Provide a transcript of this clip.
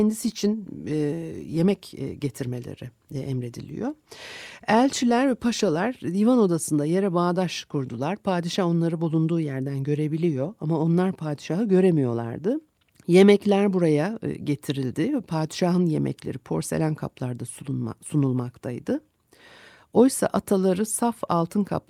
kendisi için e, yemek e, getirmeleri emrediliyor. Elçiler ve paşalar divan odasında yere bağdaş kurdular. Padişah onları bulunduğu yerden görebiliyor ama onlar padişahı göremiyorlardı. Yemekler buraya getirildi. Padişahın yemekleri porselen kaplarda sunulma, sunulmaktaydı. Oysa ataları saf altın